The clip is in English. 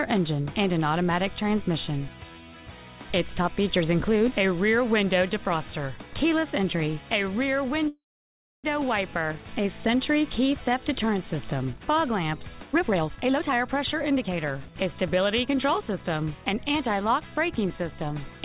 engine and an automatic transmission. Its top features include a rear window defroster, keyless entry, a rear window wiper, a Sentry key theft deterrent system, fog lamps, roof rails, a low tire pressure indicator, a stability control system, an anti-lock braking system,